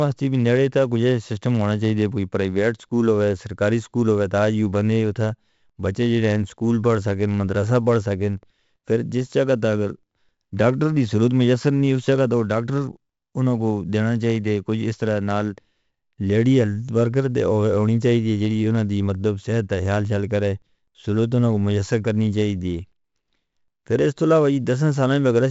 واسطے بھی نیرے تاں کوئی سسٹم ہونا چاہیے تھے، کوئی پرائیویٹ سکول ہوئے، سرکاری سکول ہوئے، تاں جی بندے اتھا بچے جیڈین سکول پڑھ سکیں، مدرسہ پڑھ سکیں۔ پھر جس جگہ تک ڈاکٹر دی ضرورت میسر نہیں ہو جگہ تو ڈاکٹر انہوں کو دینا چاہیے تھا۔ کوئی اس طرح نال لیڈیال برگر دے ہونے چاہیے جیڑی انہوں دی مدد صحت دی حال چال کرے، سہولتوں کو میسر کرنی چاہیے تھے۔ پھر اس طلابہ جی دسیں سامنے بغیرہ